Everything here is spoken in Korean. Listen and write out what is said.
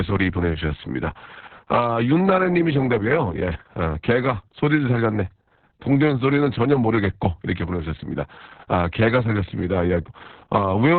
개소리 보내주셨습니다. 아, 윤나래님이 정답이에요. 예, 아, 개가 소리를 살렸네. 동전 소리는 전혀 모르겠고 이렇게 보내주셨습니다. 아 개가 살렸습니다. 예, 아,